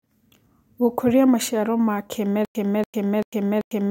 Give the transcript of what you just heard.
Gũkũrĩa macĩaro ma kĩmerera